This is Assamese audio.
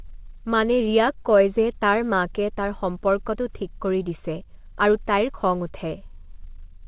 মানে ৰিয়াক কয় যে তাৰ মাকে তাৰ সম্পৰ্কটো ঠিক কৰি দিছে আৰু তাইৰ খং উঠে।